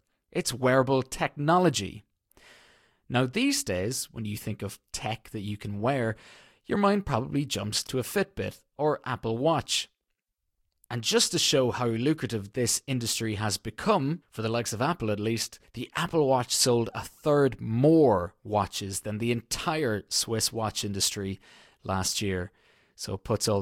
It's wearable technology. Now, these days, when you think of tech that you can wear, your mind probably jumps to a Fitbit or Apple Watch. And just to show how lucrative this industry has become, for the likes of Apple at least, the Apple Watch sold a third more watches than the entire Swiss watch industry last year. So it puts all